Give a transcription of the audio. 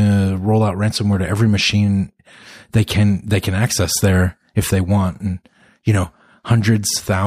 to roll out ransomware to every machine they can they can access there if they want, and you know hundreds,